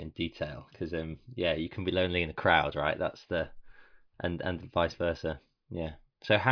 in detail, because um, yeah, you can be lonely in a crowd, right? That's the and and vice versa. Yeah. So how